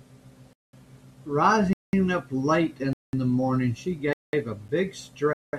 Rising up late in the morning she gave a big stretch